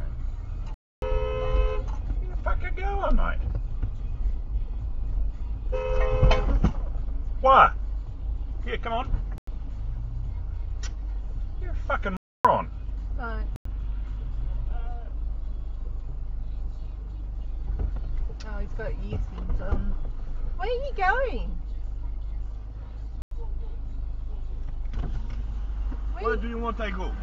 Where the fuck are you going, mate? Why? Yeah, come on. You're a fucking moron. No. Oh, he's got earphones on. Where are you going? Where do you want I go?